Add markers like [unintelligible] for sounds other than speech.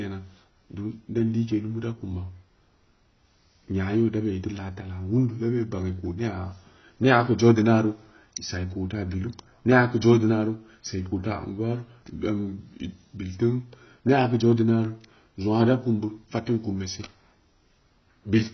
nena don ne like numu da kum ba nya yerda adda ben teu laah tala wundu inda ben bangi ko ne'a ne'a keu jaudi naru i sa'i kota bilu- nea keu jaudi naru sa'i ko taranguwa ru [unintelligible] bil ting'uu ne'a keu jaudi naru zeng aa da kum deu fatin kumbe se bid